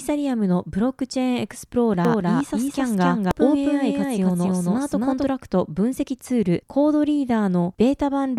サリアムのブロックチェーンエクスプローラーイーサスキャンがプン AI 活用のスマートコントラクト分析ツールコードリーダーのベータ版